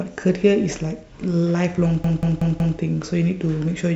but career is like life long thing so you need to make sure you